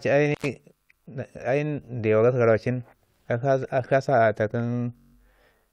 ai ai ndiwa gasgaraucin akshi a skaata kə